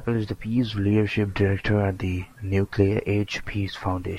is the Peace Leadership Director at the Nuclear Age Peace Foundation.